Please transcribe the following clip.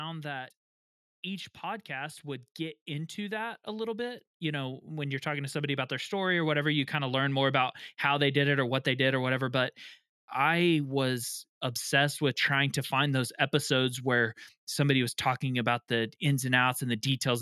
found that each podcast would get into that a little bit. You know, when you're talking to somebody about their story or whatever, you kind of learn more about how they did it or what they did or whatever. But I was obsessed with trying to find those episodes where somebody was talking about the ins and outs and the details